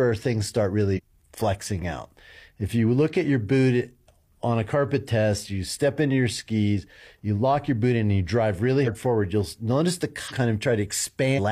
where things start really flexing out. If you look at your boot on a carpet test, you step into your skis, you lock your boot in, and you drive really hard forward, you'll notice the cuff kind of try to expand